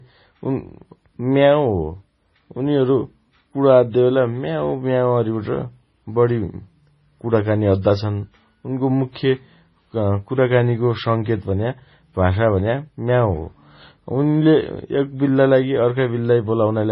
म्याउ हो । उनीहरू कुणा अद्देबेला म्याउ म्याउ अरिकन बढी कुराकानी अद्दा छन् । उनको मुख्य अँ कुराकानीको संकेत भन्या, भाषा भन्या म्याउ हो । उनले एक बिल्लालाई अर्का बिल्ला बोलाउनाइ